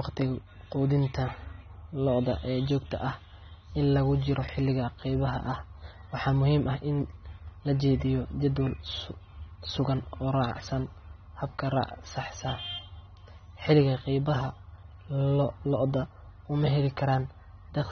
waqtiga quudinta lo’da ee joogtada ah inta lagu jiro xilliga qabyada ah, waxaa muhiim ah in la dejiyo jadwal sugan oo raacsan hab-raac sax ah. Xilliga qabyada ah, lo’da uma heli karaan